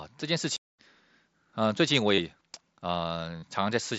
这件事情。嗯，最近我也呃常常在思